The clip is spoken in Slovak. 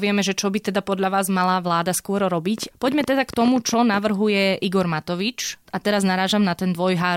povieme, že čo by teda podľa vás mala vláda skôr robiť. Poďme teda k tomu, čo navrhuje Igor Matovič a teraz narážam na ten dvojhárok